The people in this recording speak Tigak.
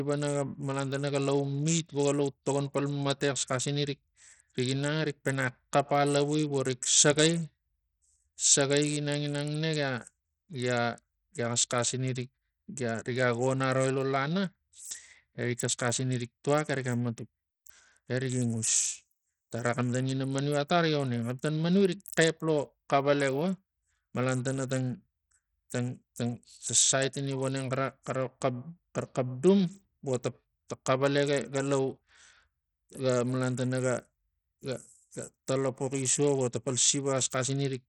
malan tana galau met voga lau togon pal mata xasxasani riginang erik pana xapalavui vo rik sagai sagai ginang ginang gia- gia- gia xasxasina rikgia ri gia gonaroi tang lana egi xasxasina rik tuak eriga matuk eri ingus tara xematan manui ata riga uneng xemation manui rik xep lo xavala vo malantana tang tang tang siat ini voneng kara kara kep kara kep dum vota xavala ga lau ga- ga malan tana ga- ga talapak sua ro ta pal siva xasxasina rik